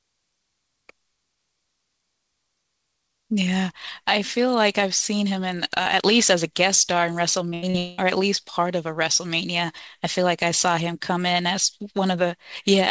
Yeah, I feel like I've seen him in uh, at least as a guest star in WrestleMania, or at least part of a WrestleMania. I feel like I saw him come in as one of the yeah,